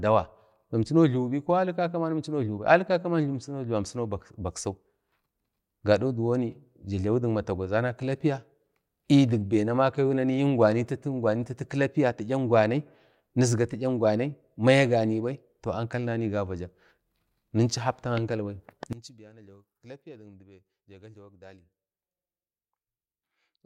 adawa əmchinau jliwi bai alik kaka ba imchinau jliwibai gade diwon ni jin jlabu dik matagwazana kilapiya, ni dik bai ti'yi angwanai nizga ti'yi angwanai maya ganai bai toh ankainanai gavadak ninchu hapta ankalbai ninchu biya na jlamu kilapiya dik əmdi bai ja gajlawak dali.